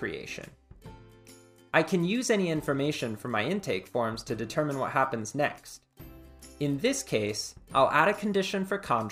creation. I can use any information from my intake forms to determine what happens next. In this case, I'll add a condition for